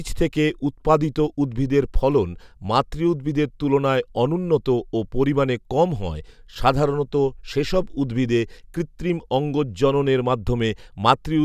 থেকে উৎপাদিত উদ্ভিদের ফলন মাতৃউদ্ভিদের তুলনায় অনুন্নত ও পরিমাণে কম হয়, সাধারণত সেসব উদ্ভিদে কৃত্রিম অঙ্গজ জননের মাধ্যমে মাতৃউদ্ভিদের